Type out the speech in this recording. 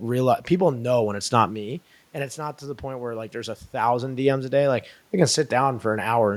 realize people know when it's not me, and it's not to the point where like there's a thousand DMs a day. Like I can sit down for an hour